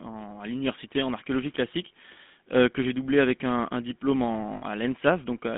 à l'université en archéologie classique que j'ai doublé avec un, diplôme à l'ENSAS, donc à